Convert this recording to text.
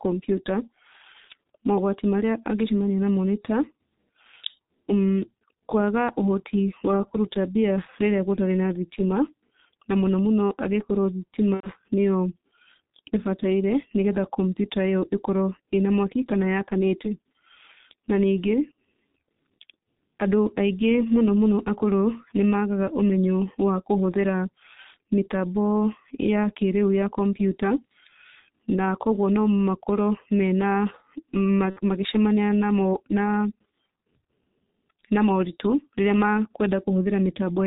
kompiuta, mogwati marĩa angĩcemania namo nĩ ta; mmh kwaga ũhoti wa kũruta mbia rĩrĩa gũtarĩ na thitima, na mũno mũno angĩkorwo thitima nĩyo ĩbataire nĩgetha kompiuta ĩyo ĩkorwo ĩna mwaki kana yakanite. Na ningĩ andũ aingĩ mũno mũno akũrũ nĩ magaga ũmenyo wa kũhũthĩra mĩtambo ya kĩrĩu ya kompiuta. Na koguo no makorwo mena, magĩcemania na moritũ rĩrĩa makwenda kũhũthĩra mĩtambo